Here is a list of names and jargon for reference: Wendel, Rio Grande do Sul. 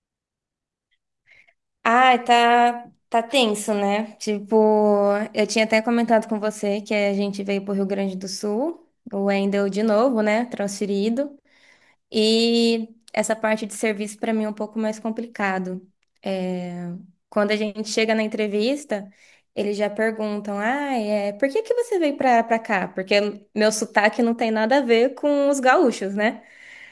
Ah, tá, tá tenso, né? Tipo, eu tinha até comentado com você que a gente veio pro Rio Grande do Sul, o Wendel de novo, né? Transferido. E essa parte de serviço para mim é um pouco mais complicado. É, quando a gente chega na entrevista, eles já perguntam: ah, é, por que que você veio pra, pra cá? Porque meu sotaque não tem nada a ver com os gaúchos, né?